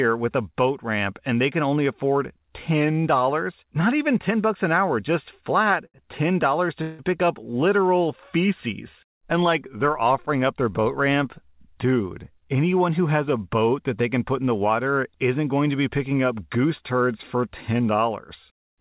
with a boat ramp, and they can only afford $10, not even 10 bucks an hour, just flat $10 to pick up literal feces. And like they're offering up their boat ramp. Dude, anyone who has a boat that they can put in the water isn't going to be picking up goose turds for $10.